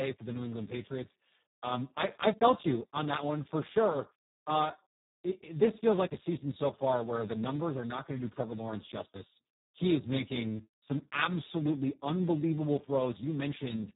day for the New England Patriots, um, I, I felt you on that one for sure. Uh, it, it, this feels like a season so far where the numbers are not going to do Trevor Lawrence justice. He is making some absolutely unbelievable throws. You mentioned